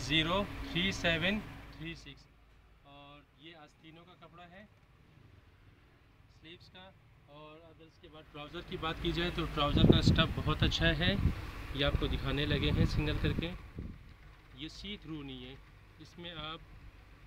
zero three seven three six और ये आस्तीनों का कपड़ा है स्लीव्स का और अगर इसके बाद ट्राउज़र की बात की जाए तो ट्राउज़र का स्टफ बहुत अच्छा है ये आपको दिखाने लगे हैं सिंगल करके ये सी थ्रू नहीं है इसमें आप